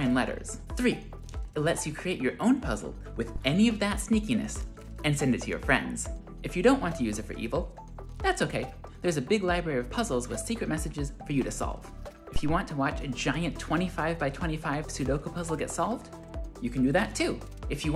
nine letters. Three, it lets you create your own puzzle with any of that sneakiness and send it to your friends. If you don't want to use it for evil, that's okay. There's a big library of puzzles with secret messages for you to solve. If you want to watch a giant 25 by 25 Sudoku puzzle get solved, you can do that too. If you